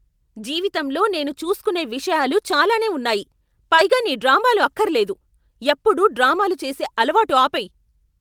జీవితంలో నేను చూస్కోనే విషయాలు చాలానే ఉన్నాయి, పైగా నీ డ్రామాలు అక్కర్లేదు. ఎప్పుడూ డ్రామాలు చేసే అలవాటు ఆపేయ్.